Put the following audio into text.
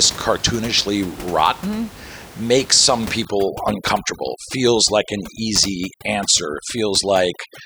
cartoonishly rotten makes some people uncomfortable. Feels like an easy answer, feels like